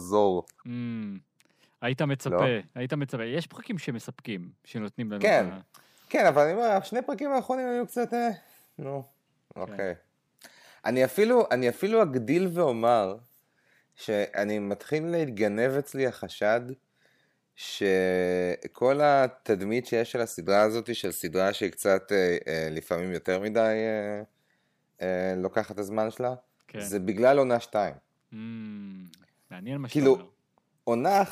מזור. Mm, היית מצפה, לא? היית מצפה. יש פרקים שמספקים, שנותנים לנו כן, את ה... כן, אבל אני אומר, שני פרקים האחרונים היו קצת... אה, נו, כן. אוקיי. אני אפילו, אני אפילו אגדיל ואומר שאני מתחיל להתגנב אצלי החשד שכל התדמית שיש של הסדרה הזאת, של סדרה שהיא קצת אה, אה, לפעמים יותר מדי אה, לוקחת את הזמן שלה, כן. זה בגלל עונה שתיים. Mm, מעניין מה כאילו, שאתה אומר. עונה